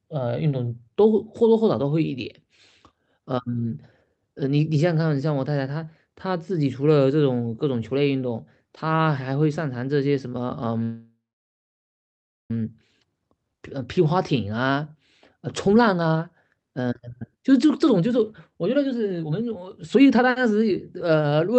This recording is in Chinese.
呃运动都或多或少都会一点，嗯。呃，你你想想看，像我太太，她她自己除了这种各种球类运动，她还会擅长这些什么，嗯，呃，皮划艇啊，呃冲浪啊，嗯、就是就这种，就是我觉得就是我们，我所以她当时也呃问